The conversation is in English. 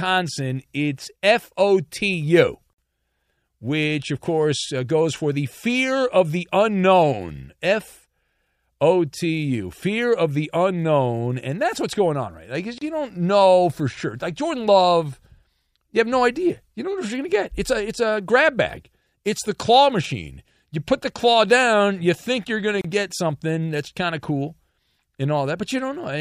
Wisconsin. It's FOTU, which of course uh, goes for the fear of the unknown. F OTU, fear of the unknown. And that's what's going on, right? Like, cause you don't know for sure. Like Jordan Love, you have no idea. You don't know what you're gonna get. It's a it's a grab bag. It's the claw machine. You put the claw down, you think you're gonna get something that's kind of cool and all that, but you don't know.